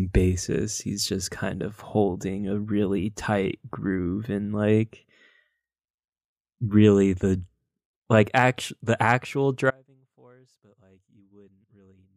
basis. He's just kind of holding a really tight groove and like really the like act the actual driving